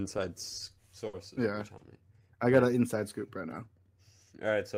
inside source. Yeah. I got an inside scoop right now. All right. So